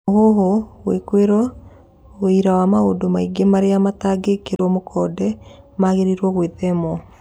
Mũhuhu, gwĩkũirwo, wũira na maũndũ mangĩ marĩa matangĩkĩrwo mũkonde magĩrĩirwo gwĩthemwo.